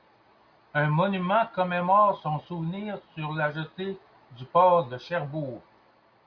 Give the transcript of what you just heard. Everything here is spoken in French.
Un monument commémore son souvenir sur la jetée du port de Cherbourg.